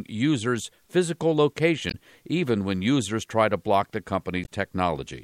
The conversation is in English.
users' physical location even when users try to block the company's technology.